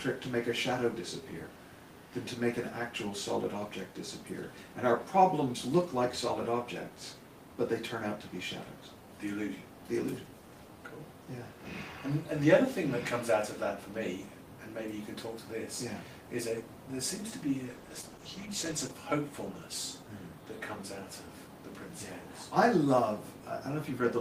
trick to make a shadow disappear than to make an actual solid object disappear. And our problems look like solid objects, but they turn out to be shadows. The illusion. The illusion. Cool. Yeah. And, and the other thing that comes out of that for me and maybe you can talk to this, yeah. is a there seems to be a, a huge sense of hopefulness mm. that comes out of the Prince. Yeah. I love, I don't know if you've read the